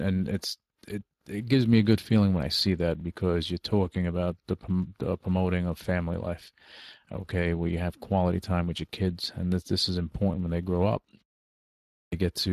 and it's it gives me a good feeling when I see that because you're talking about the, the promoting of family life, okay, where you have quality time with your kids, and this this is important when they grow up, get